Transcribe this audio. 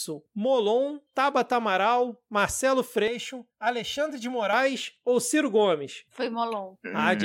Molon, Tabata Amaral, Marcelo Freixo, Alexandre de Moraes ou Ciro Gomes? Foi Molon. Ah, de